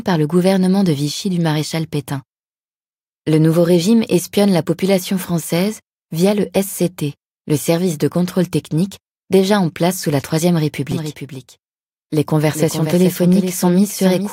par le gouvernement de Vichy du maréchal Pétain. Le nouveau régime espionne la population française via le SCT, le service de contrôle technique déjà en place sous la Troisième République. Les conversations téléphoniques sont mises sur écoute